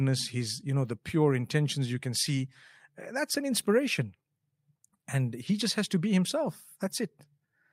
his, you know, the pure intentions you can see. Uh, that's an inspiration. And he just has to be himself. That's it.